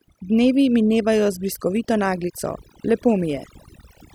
Dnevi minevajo z bliskovito naglico, lepo mi je.